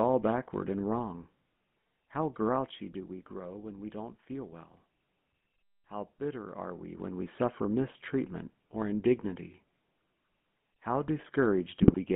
all backward and wrong? How grouchy do we grow when we don't feel well? How bitter are we when we suffer mistreatment or indignity? How discouraged do we